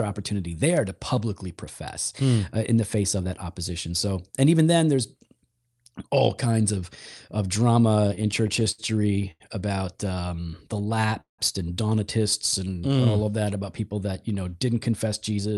opportunity there to publicly profess hmm. uh, in the face of that opposition so and even then there's all kinds of of drama in church history about um, the lapsed and Donatists and mm. all of that about people that you know didn't confess Jesus